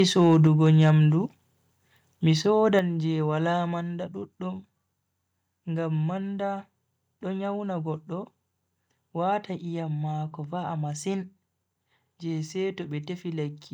sodugo nyamdu mi sodan je wala manda duddum ngam manda do nyawna goddo wata iyam mako va'a masin je seto be tefi lekkiji